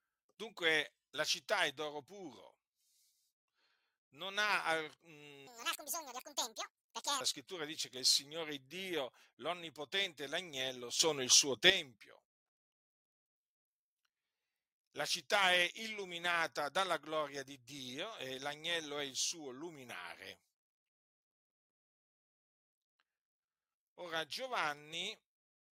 Dunque la città è d'oro puro, non ha, mm, non ha alcun bisogno di alcun tempio, perché la scrittura dice che il Signore Dio, l'Onnipotente e l'agnello sono il suo tempio. La città è illuminata dalla gloria di Dio e l'agnello è il suo luminare. Ora Giovanni